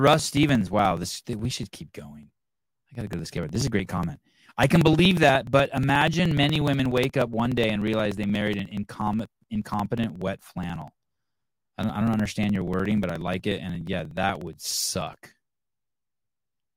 Stevens. Wow, this we should keep going. I got to go to the giver. This is a great comment. I can believe that, but imagine many women wake up one day and realize they married an incom- incompetent wet flannel. I don't, I don't understand your wording, but I like it. And yeah, that would suck.